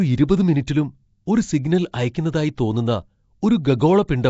ഇരുപത് മിനിറ്റിലും ഒരു സിഗ്നൽ അയക്കുന്നതായി തോന്നുന്ന ഒരു ഖഗോളപിണ്ഡം